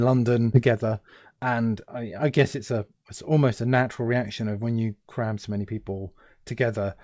London together, and I, I guess it's a it's almost a natural reaction of when you cram so many people together